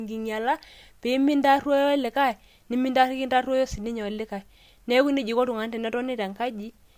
enkinyiala pe mintaruo olikae nimikintaruo sii ninye olikae. Neeku nejia eiko iltung`anak tenetoni te nkaji